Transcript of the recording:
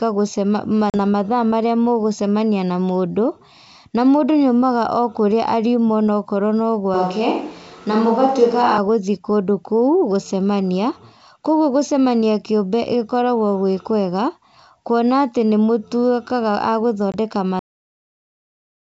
gũcemania na mathaa marĩa mũgũcemania na mũndũ, na mũndũ nĩ aũmaga oo kũrĩa arĩuma ona korwo no gwake na mũgatwĩka a gũthĩi kũndũ koũ gũcemania. Korwo gũcemania kĩumbe gokaragwo gwĩ kwega kwona atĩ nĩ mũtũikaga a gũthondeka gũcemanĩa.